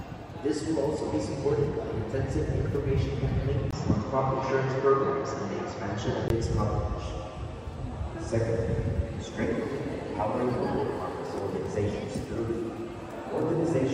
This will also be supported by intensive information campaigns on crop insurance programs and the expansion of its coverage. Second, strengthening and empowering local farmers organizations through organization